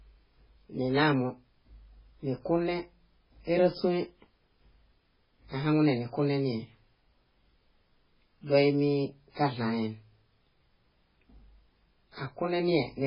Ninamo nikune éraśũe, aihaŋune nikunenie, doimiikaɭaen. Kakunenie,